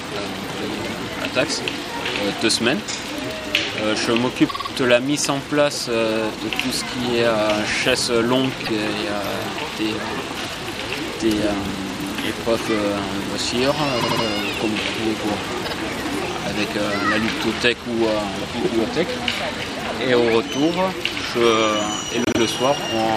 à Taxe, deux semaines. je m'occupe de la mise en place de tout ce qui est chaises longue et des, des épreuves en comme cours avec la lithothèque ou la bibliothèque Et au retour, je, et le soir, on